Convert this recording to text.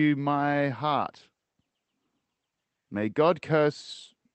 you, my heart. May God curse